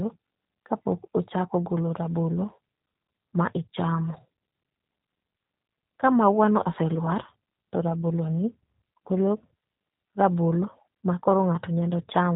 ka pok ochako golo rabolo ma ichamo. Ka maua no oselwar to rabolo ni golo rabolo ma koro ng'ato nyalo chamo